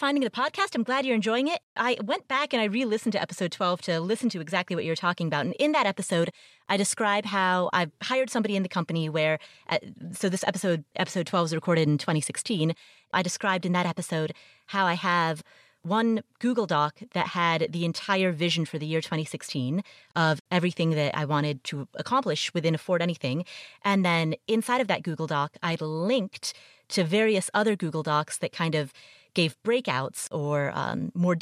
finding the podcast. I'm glad you're enjoying it. I went back and I re listened to episode 12 to listen to exactly what you were talking about. And in that episode, I describe how I've hired somebody in the company where, uh, so this episode, episode 12 was recorded in 2016. I described in that episode how I have one Google Doc that had the entire vision for the year 2016 of everything that I wanted to accomplish within Afford Anything. And then inside of that Google Doc, I linked to various other Google Docs that kind of gave breakouts or um, more